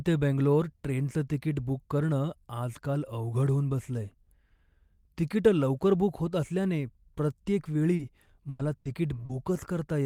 ते बंगलोर ट्रेनचं ticket book करणं आजकाल अवघड होऊन बसलंय. तिकिटं लवकर बुक होत असल्याने प्रत्येकवेळी मला तिकीट बुकच करता